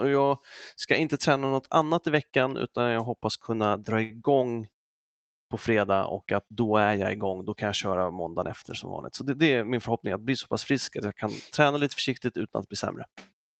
Och jag ska inte träna något annat i veckan utan jag hoppas kunna dra igång på fredag och att då är jag igång. Då kan jag köra måndagen efter som vanligt. Så det, det är min förhoppning, att bli så pass frisk att jag kan träna lite försiktigt utan att bli sämre.